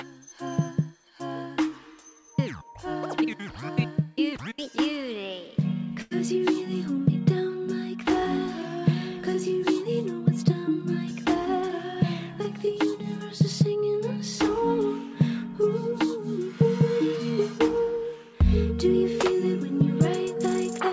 幽霊 Cause you really hold me down like that Cause you really know